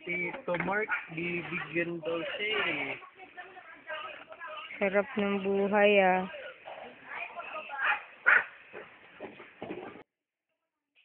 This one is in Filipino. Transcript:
Sabi ko Mark, bibigyan daw siya eh. Sarap ng buhay ah.